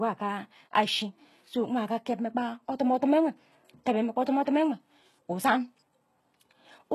kpa ashi so nkwa ake mme kpa odumodum ewe usand